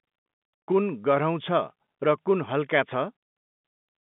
कुन गह्रौँ छ र कुन हल्का छ?